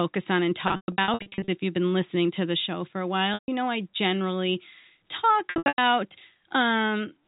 focus on and talk about because if you've been listening to the show for a while, you know, I generally talk about um,